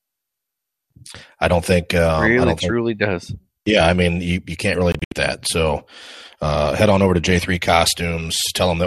I don't think, um, really, I don't think, truly does. Yeah. I mean, you, you can't really beat that. So, uh, head on over to J3 costumes, tell them that